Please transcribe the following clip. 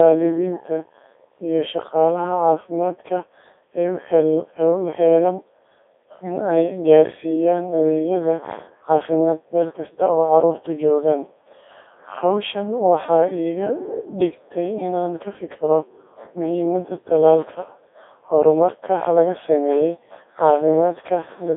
waalidiinta iyo shaqaalaha caafimaadka ee u heellan in ay gaarsiiyaan adeegyada caafimaad meel kasta oo carruurtu joogaan. Hawshan waxay iga dhigtay inaan ka fikiro muhiimadda talaalka, horumarka laga sameeyay caafimaadka